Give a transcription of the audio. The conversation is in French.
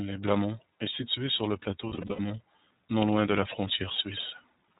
est située sur le plateau de Blamont, non loin de la frontière suisse.